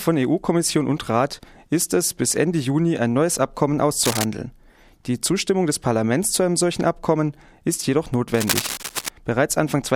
von EU-Kommission und Rat ist es, bis Ende Juni ein neues Abkommen auszuhandeln. Die Zustimmung des Parlaments zu einem solchen Abkommen ist jedoch notwendig. Bereits Anfang